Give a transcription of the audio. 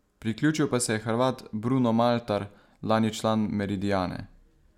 Priključil pa se je Hrvat Bruno Maltar, lani član Meridiane.